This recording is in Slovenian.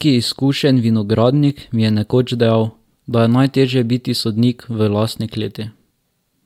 izkušen vinogradnik mi je nekoč dejal, da je najtežje biti sodnik v lastni kleti.